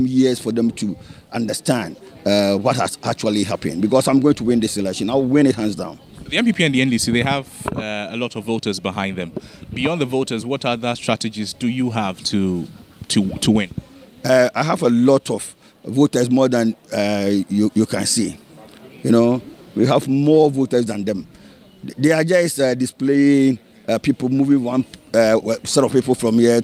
years for them to understand uh, what has actually happened. Because I'm going to win this election. I'll win it hands down the NPP and the NDC, they have uh, a lot of voters behind them. Beyond the voters, what other strategies do you have to to to win? Uh, I have a lot of voters more than uh, you you can see. You know, we have more voters than them. They are just uh, displaying uh, people moving one uh, set of people from here